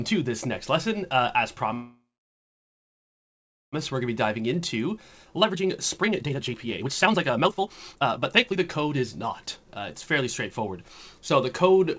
to this next lesson. Uh, as promised, we're going to be diving into leveraging Spring Data JPA, which sounds like a mouthful, uh, but thankfully the code is not. Uh, it's fairly straightforward. So the code,